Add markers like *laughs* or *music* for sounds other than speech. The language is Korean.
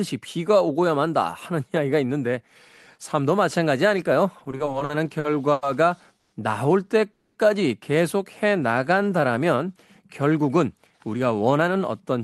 비가 오고야만 한다 하는 *laughs* 이야기가 있는데 삶도 마찬가지 아닐까요? 우리가 원하는 결과가 나올 때까지 계속 해 나간다라면 결국은 우리가 원하는 어떤